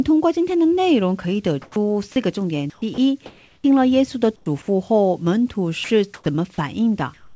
通过今天的内容可以得出四个重点：第一，听了耶稣的嘱咐后，门徒是怎么反应的？